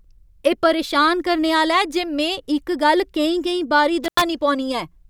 एह् परेशान करने आह्‌ला ऐ जे में इक गल्ल केईं केईं बारी दोह्रानी पौनी ऐ।